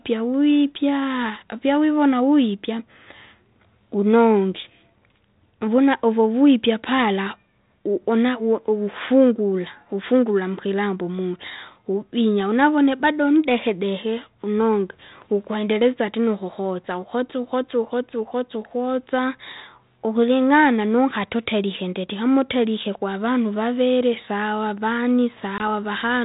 wiippya, apyawivona wipya, unongi, uvuna uvuvipya pala, u- una- uo- uwufungula ufungura mukilambo mula, ubinya unavone bado mdekedeke unonga, ukwaendeleza tena ukukosa, ukotsa ukotsa ukotsa, ukutsa ukootsa. Ukuling'ana unkate uterike ndeti, kama uterike gwavanu waviri sawa, wanne sawa, vahano